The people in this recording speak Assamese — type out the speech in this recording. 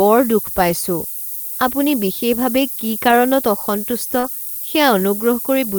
বৰ দুখ পাইছোঁ। আপুনি বিশেষভাৱে কি কাৰণত অসন্তুষ্ট সেয়া অনুগ্ৰহ কৰি